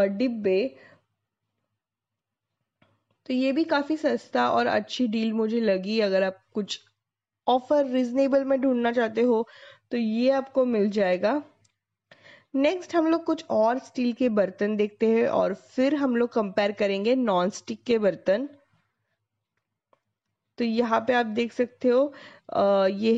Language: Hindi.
डिब्बे तो ये भी काफ़ी सस्ता और अच्छी डील मुझे लगी अगर आप कुछ ऑफ़र रिजनेबल में ढूंढना चाहते हो तो ये आपको मिल जाएगा नेक्स्ट हम लोग कुछ और स्टील के बर्तन देखते हैं और फिर हम लोग कंपेयर करेंगे नॉन स्टिक के बर्तन तो यहाँ पे आप देख सकते हो आ, ये